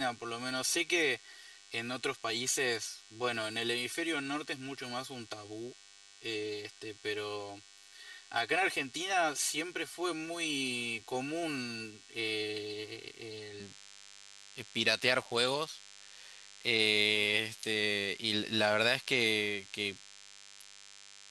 por lo menos, sé que en otros países, bueno, en el hemisferio norte es mucho más un tabú, eh, este, pero acá en Argentina siempre fue muy común eh, el eh, piratear juegos. eh, este, y la verdad es que, que